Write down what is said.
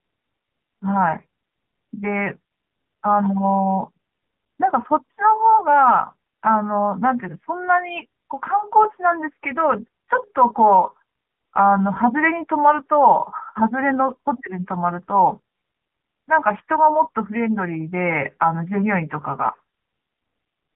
はい。で、あの、なんか、そっちの方が、あの、なんていうの、そんなに、こう、観光地なんですけど、ちょっとこう、あの、外れに泊まると、外れのホテルに泊まると、なんか人がもっとフレンドリーで、あの、従業員とかが、